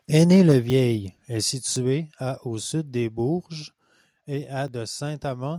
Ainay-le-Vieil est située à au sud de Bourges et à de